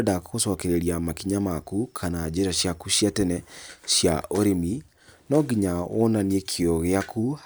ũrenda gũcokereria makinya maku kana njĩra ciaku cia tene cia ũrĩmi ,nonginya wonanie kĩo gĩaku